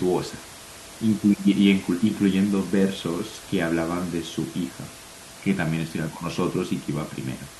respetuosa, inclu- y inclu- incluyendo versos que hablaban de su hija, que también estudiaba con nosotros y que iba primero.